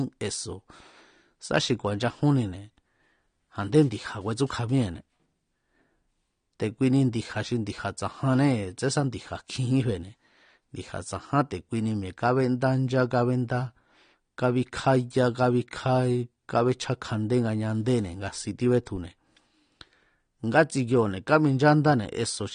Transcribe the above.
eso̱ sá xi ku̱a̱nchajúnnine̱ a̱ndé ndi̱ja̱ ku̱e̱tsúkja míée̱ne̱ te̱ kuini ndi̱ja̱ xi ndi̱ja̱ tsa̱jánnée̱ tsensá ndi̱ja̱ kjinjín fene̱, ndi̱ja̱ tsa̱ján te̱kuini mi̱e̱ kábendá ncha kábéndá kábíkjá yá kábíkjá, kábechjákjandé ngañandéne̱ nga si tíbétjune̱, ngátsi kioo̱ne̱ káminchádáne̱ eso̱